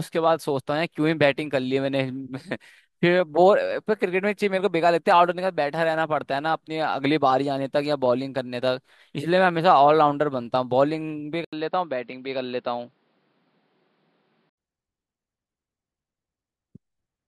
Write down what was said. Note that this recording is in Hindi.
उसके बाद सोचता हूँ यार, क्यों ही बैटिंग कर ली मैंने फिर बोर पर क्रिकेट में एक चीज मेरे को बेकार लगती है आउट होने के बाद बैठा रहना पड़ता है ना अपनी अगली बारी आने तक या बॉलिंग करने तक इसलिए मैं हमेशा ऑलराउंडर बनता हूँ बॉलिंग भी कर लेता हूँ बैटिंग भी कर लेता हूँ